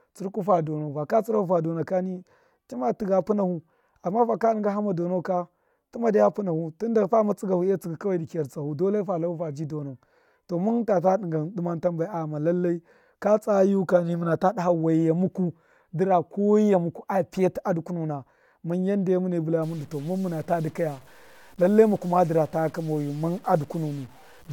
tsṫmka fa donau faka tsṫrahu fa donaka time tiga pṫnahu amma haka dṫnga nu hame donau ka, tuma daya pṫnu fu, tunda fame tsṫgafu kawa di kiya dṫ tsahu dole faji donau to mun tata diman tamba a ghama ka tsau yuk a waiya muku du ra kowaiya muku a dukununa mun yanda mune bṫlaya mun du to mun muna ta dṫkaya lallai muku madṫ ra takaka moyu mun a dukunuwun